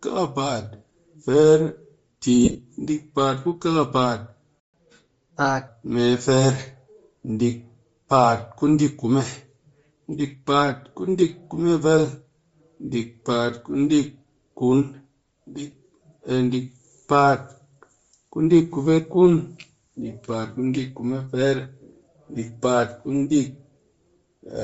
kaapaat firetit dick paat ku kaapaat firemekun dick paat ku kaapaat firetit dick paat ku kaapaat paatmifire dick paat ku dick kume dick paat ku dcik kume dick paat ku dick